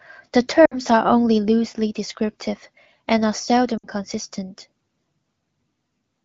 The terms are only loosely descriptive and are seldom consistent.